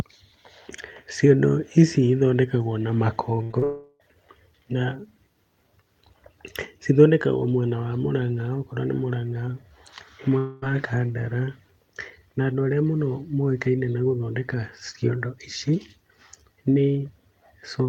Ciondo ici ithondekagwo na makongo, na cithondekagwo mwena wa Murang'a, okorwo ni Murang'a mwena wa Kandara. Na andũ arĩa mũno moĩkaine na gũthondeka ciondo ici, ni cucu